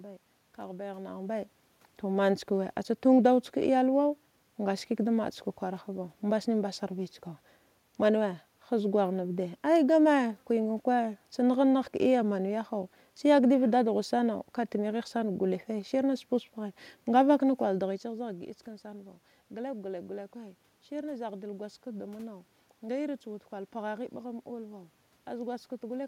mba, ka bayanaha ba mnace wi, ce tugwduwaka, iyalwa a ski mna da da kwarava manewe za gwaha. Aya gma kwige kwa ce naha naha iye mane we kha, yagadi va dadnuwa sani ka ghe timi- tima he ha sanu kuli sire na sapo sapo he, avka nan kwla dihihiva ski zza gida chi sani, dlakwi dlakwe svre na zadafe gwanzkafte da mna. Iri ce wud gwre bopahi ɗgha ulava aza gwazkafte